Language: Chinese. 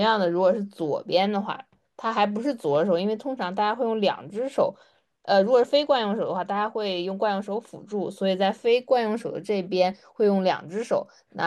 样的，如果是左边的话。它还不是左手，因为通常大家会用两只手，呃，如果是非惯用手的话，大家会用惯用手辅助，所以在非惯用手的这边会用两只手，那